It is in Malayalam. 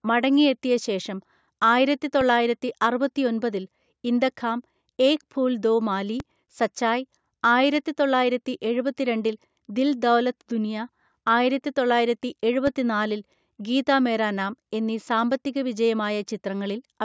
മടങ്ങിയെത്തിയ ശേഷം ആയിരത്തി തൊള്ളായിരത്തി അറുപത്തിയൊൻപതിൽ ഇന്തഖാം, ഏക് ഫൂൽ ദോ മാലി, സച്ചായ്, ആയിരത്തി തൊള്ളായിരത്തി എഴുപത്തി രണ്ടിൽ ദിൽ ദൌലത് ദുനിയ, ആയിരത്തി തൊള്ളായിരത്തി എഴുപത്തിനാലിൽ ഗീത മേരാ നാം എന്നീ സാമ്പത്തികവിജയമായ ചിത്രങ്ങളിൽ